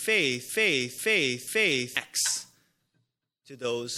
faith acts to those